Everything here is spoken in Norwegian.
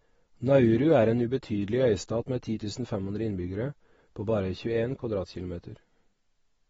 Nauru er en ubetydelig øystat med 10.500 innbyggere, på bare 21 kvadratkilometer.